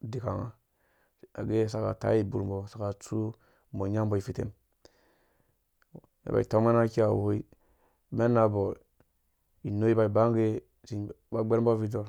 udikanga age asaka kai iburmbɔ asaka tsu umbɔ anyambɔ ifɛtɛm umen iba itəng mɛnna aki awoi umɛn mambɔ inoi iba ibangge aba gbɛrmbɔ abvar idoor.